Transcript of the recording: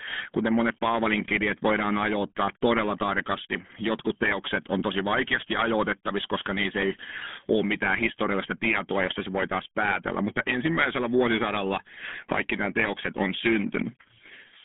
kuten monet Paavalin kirjeet, voidaan ajoittaa todella tarkasti. Jotkut teokset on tosi vaikeasti ajoitettavissa, koska niissä ei ole mitään historiallista tietoa, josta se voi taas päätellä. Mutta ensimmäisellä vuosisadalla kaikki nämä teokset on syntynyt.